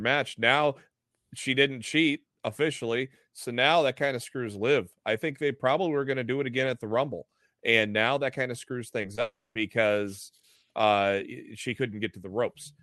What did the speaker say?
match. Now she didn't cheat officially, so now that kind of screws Liv. I think they probably were going to do it again at the Rumble, and now that kind of screws things because uh, she couldn't get to the ropes.